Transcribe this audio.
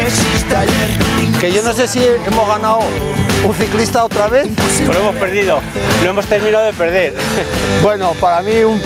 Que yo no sé si hemos ganado ¿Un ciclista otra vez? Lo hemos perdido, lo hemos terminado de perder. Bueno, para mí un